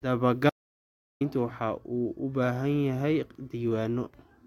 Dabagalka qiimayntu waxa uu u baahan yahay diiwaanno.